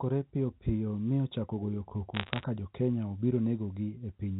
piyo piyo mi ochako goyo koko kaka jokenya obiro negogi e pinygi.